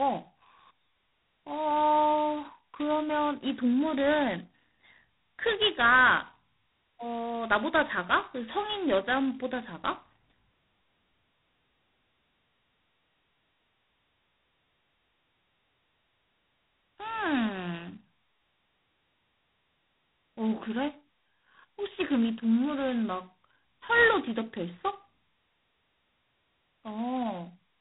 먹어? 어, 그러면 이 동물은 크기가 어, 나보다 작아? 그 성인 여자보다 작아? 음. 어, 그래? 혹시 그럼 이 동물은 막 털로 뒤덮여 있어? 어.